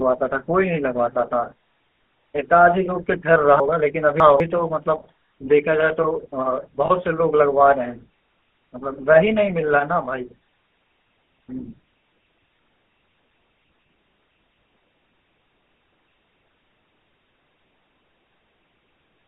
लगवाता था कोई नहीं लगवाता था एकाधिक लोग के घर रहा होगा लेकिन अभी तो मतलब देखा जाए तो अ, बहुत से लोग लगवा रहे हैं मतलब रही नहीं मिल रहा ना भाई हम्म,